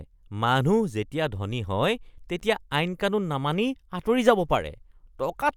মানুহ যেতিয়া ধনী হয় তেতিয়া আইন কানুন নামানি আঁতৰি যাব পাৰে। টকা